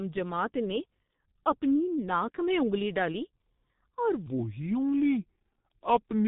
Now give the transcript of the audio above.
جماعت نے اپنی ناک میں انگلی ڈالی اور وہی انگلی اپنے